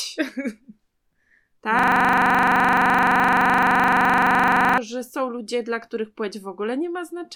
płeć. Tak? to, że są ludzie, dla których płeć w ogóle nie ma znaczenia,